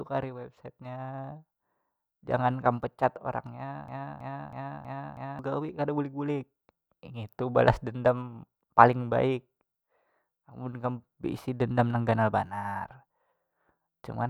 tukari websitenya jangan kam pecat orangnya begawi kada bulik bulik yang ngitu balas dendam paling baik amun kam beisi dendam nang ganal banar, cuman